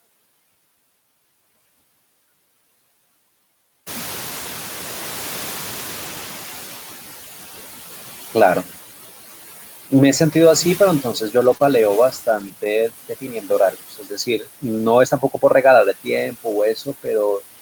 claro. Me he sentido así, pero entonces yo lo paleo bastante definiendo horarios. Es decir, no es tampoco por regalarle tiempo o eso, pero